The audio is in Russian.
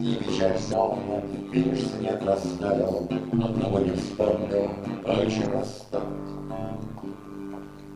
Не печалься полно, видишь, снег растаял Одного не вспомню, почему расстались